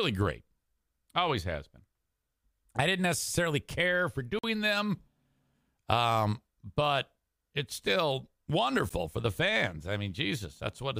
really great. Always has been. I didn't necessarily care for doing them, um, but it's still wonderful for the fans. I mean, Jesus, that's what